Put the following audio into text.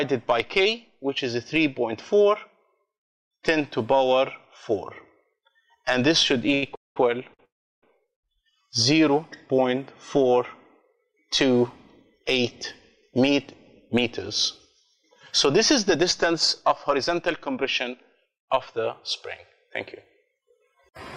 by K which is 3.4 10 to power 4 and this should equal 0.428 meet meters. So this is the distance of horizontal compression of the spring. Thank you.